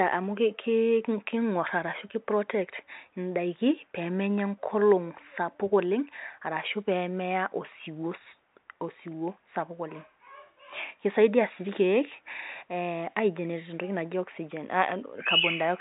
pee eiprotect indaiki pee menya enkolong' sapuk oleng' arashu pee meya osiwuo sapuk oleng'. Keisaidia sii ilkeek aigenerate entoki naji Carbon